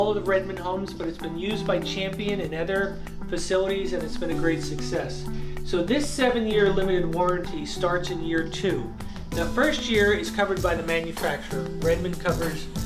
of the Redman homes, but it's been used by Champion and other facilities, and it's been a great success. So this seven-year limited warranty starts in year two. Now, first year is covered by the manufacturer. Redman covers